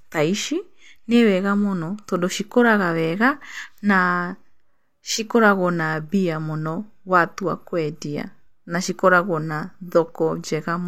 ta ici nĩ wega mũno tondũ cikũraga wega na cikoragũo na mbia mũno watua kwendia na cikoragũo na thoko njega